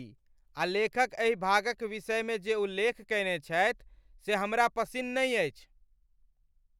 आ लेखक एहि भागक विषयमे जे उल्लेख कयने छथि से हमरा पसिन्न नहि अछि।